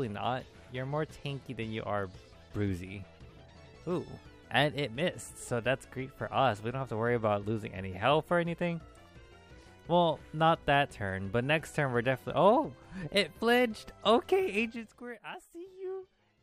not. You're more tanky than you are bruisey. Ooh, and it missed, so that's great for us. We don't have to worry about losing any health or anything. Well, not that turn, but next turn we're definitely- Oh! It flinched! Okay, Agent Squirt, I see you!